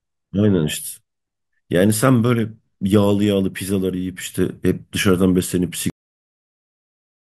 aynen işte. Yani sen böyle yağlı yağlı pizzalar yiyip işte hep dışarıdan beslenip sigara